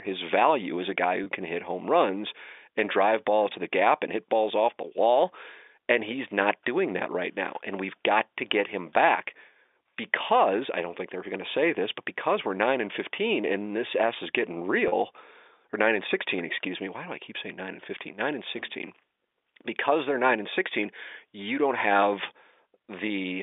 His value is a guy who can hit home runs and drive balls to the gap and hit balls off the wall. And he's not doing that right now. And we've got to get him back because I don't think they're going to say this, but because we're 9 and 15 and this S is getting real, or 9 and 16, excuse me. Why do I keep saying 9 and 15? 9 and 16. Because they're 9 and 16, you don't have the